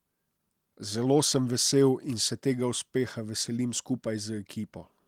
Zelo sem vesel in se tega uspeha veselim skupaj z ekipo.